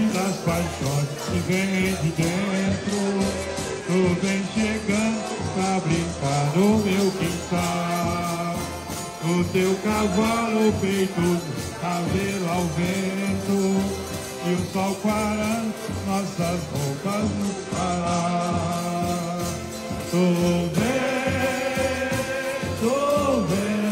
vem de dentro, tu vem chegando pra brincar no meu quintal. O teu cavalo peito, cabelo ao vento, e o sol parando nossas roupas no parar. Tu vendo, tu